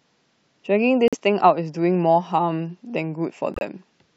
dragging this thing out is doing more harm than good for them